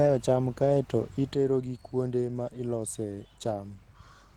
Ikayo cham kae to iterogi kuonde ma ilosee cham.